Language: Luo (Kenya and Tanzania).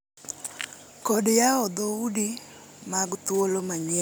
kod yawo dhoudi mag thuolo manyien